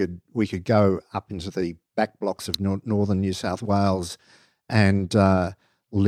could we could go up into the back blocks of nor- northern New South Wales and uh,